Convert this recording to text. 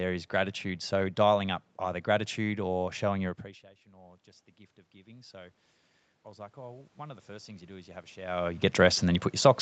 there is gratitude. So dialing up either gratitude or showing your appreciation or just the gift of giving. So I was like, oh, one of the first things you do is you have a shower, you get dressed, and then you put your socks